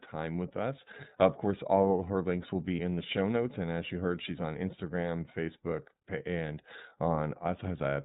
time with us. Of course, all her links will be in the show notes, and as you heard, she's on Instagram, Facebook, and on us as a